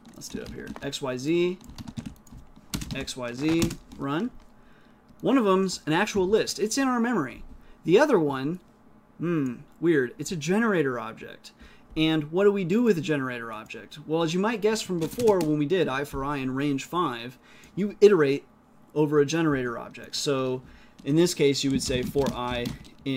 let's do it up here, XYZ, XYZ, run. One of them's an actual list. It's in our memory. The other one, hmm, weird. It's a generator object. And what do we do with a generator object? Well, as you might guess from before when we did i for i in range 5, you iterate over a generator object. So in this case, you would say for i